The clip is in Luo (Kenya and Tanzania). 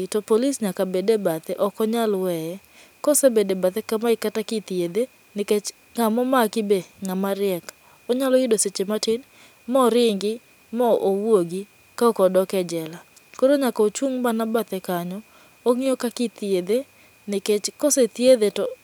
to policwe nyaka bed ebathe ok nyal weye. Kanosebet ebathe kamae kata ka ithiedhe, nikech kamomaki be ng'ama riek, onyalo yudo seche matin moringi mowuogi kaok odok e jela. Koro nyaka ochung' mana bathe kanyo, ong'iyo kaka ithiedhe nikech ka osethiedhe